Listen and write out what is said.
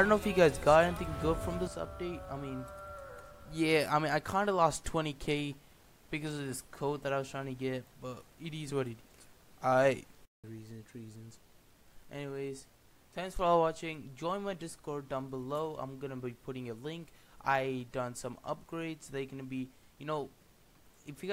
don't know if you guys got anything good from this update. I mean, yeah, I mean, I kind of lost 20k because of this code that I was trying to get, but it is what it is. Alright. Reasons, reasons. Anyways, Thanks for all watching. Join my Discord down below. I'm gonna be putting a link. I done some upgrades. They gonna be, you know, if you